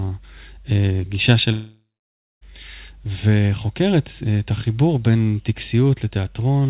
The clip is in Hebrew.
הגישה שלה וחוקרת את החיבור בין טקסיות לתיאטרון,